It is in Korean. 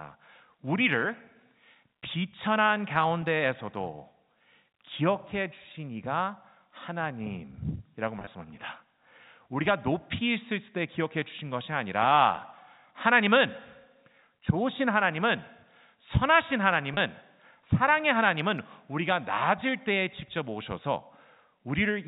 우리를 비천한 가운데에서도 기억해 주신 이가 하나님이라고 말씀합니다. 우리가 높이 있을 때 기억해 주신 것이 아니라 하나님은 좋으신 하나님은 선하신 하나님은 사랑의 하나님은 우리가 낮을 때에 직접 오셔서 우리를